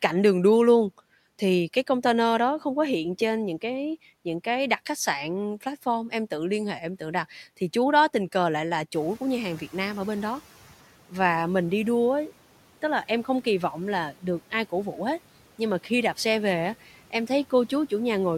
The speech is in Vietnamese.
cạnh đường đua luôn thì cái container đó không có hiện trên những cái những cái đặt khách sạn platform em tự liên hệ em tự đặt thì chú đó tình cờ lại là chủ của nhà hàng Việt Nam ở bên đó và mình đi đua tức là em không kỳ vọng là được ai cổ vũ hết nhưng mà khi đạp xe về á em thấy cô chú chủ nhà ngồi